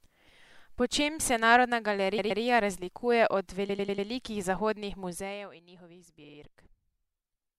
Po čem se Narodna galerija razlikuje od velikih zahodnih muzejev in njihovih zbirk?